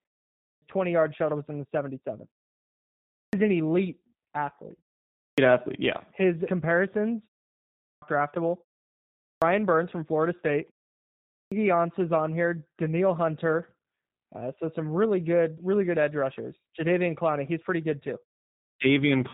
20 yard shuttle was in the 77th. is an elite athlete athlete, yeah. His comparisons MockDraftable Brian Burns from Florida State, Ziggy Ansah's on here, Danielle Hunter. Uh, so some really good, really good edge rushers. Jadeveon Clowney, he's pretty good too. Jadeveon